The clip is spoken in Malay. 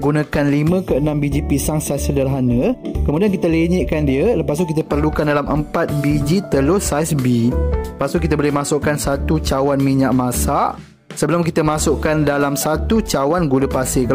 gunakan 5 ke 6 biji pisang saiz sederhana Kemudian kita lenyekkan dia Lepas tu kita perlukan dalam 4 biji telur saiz B Lepas tu kita boleh masukkan satu cawan minyak masak sebelum kita masukkan dalam satu cawan gula pasir